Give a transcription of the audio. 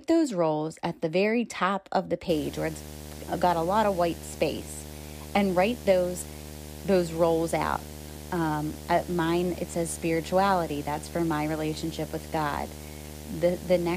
those roles at the very top of the page where it's got a lot of white space and write those those roles out. Um, mine, it says spirituality. That's for my relationship with God. The the